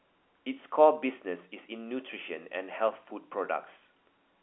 its core business is in nutrition and health food products